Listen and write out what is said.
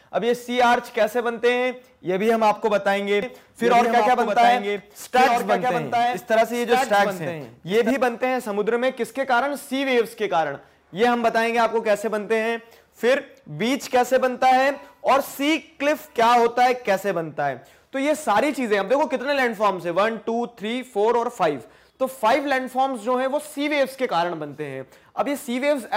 अब ये सी आर्च कैसे बनते हैं ये भी हम आपको बताएंगे फिर और क्या क्या बनता है स्टैग्स बनते हैं इस तरह से ये जो स्टैग्स हैं ये भी बनते हैं समुद्र में किसके कारण सी वेव्स के कारण ये हम बताएंगे आपको कैसे बनते हैं फिर बीच कैसे बनता है और सी क्लिफ क्या होता है कैसे बनता है तो ये सारी चीजें अब देखो कितने लैंडफॉर्म्स है वन टू थ्री फोर और फाइव तो फाइव लैंडफॉर्म्स जो है वो सी वेव्स के कारण बनते हैं अब ये सी वेव्स